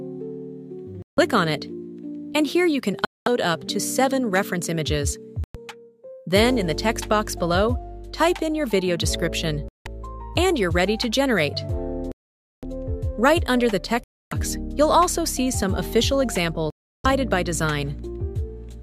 Click on it, and here you can upload up to seven reference images. Then, in the text box below, type in your video description, and you're ready to generate. Right under the text box, you'll also see some official examples provided by Dzine.